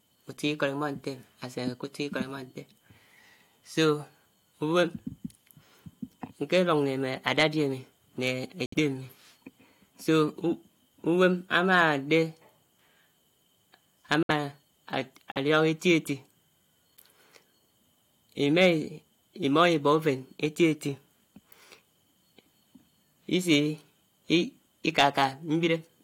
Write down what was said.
utu ikót umóh nté ásiné kè utu ikót umóh nté so uwém, nké dung né mè ádaddy ámi, nè étté ámi so uwém ámádé, ámá-liók eti-eti, imá ibó ufén étiéti isi ikáká mbiéré